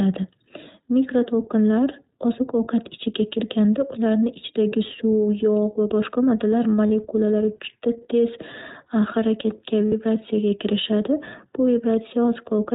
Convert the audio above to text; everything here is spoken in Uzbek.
Mikro to'lqinlar oziq-ovqat ichiga kirganda, ularni ichidagi suv, yog' va boshqa moddalar molekulari juda tez harakatga, vibratsiyaga kirishadi. Bu vibratsiya oziq-ovqat